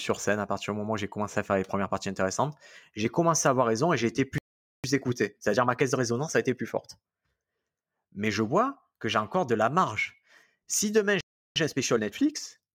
sur scène, à partir du moment où j'ai commencé à faire les premières parties intéressantes, j'ai commencé à avoir raison et j'ai été plus écouté. C'est-à-dire ma caisse de résonance a été plus forte. Mais je vois que j'ai encore de la marge. Si demain j'ai un spécial Netflix,